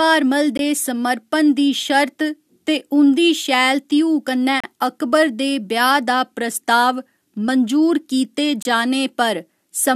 भारमल दे समर्पण दी शर्त ते उं'दी शैल धीऊ कन्नै अकबर दे ब्याह् दा प्रस्ताव मंजूर कीते जाने पर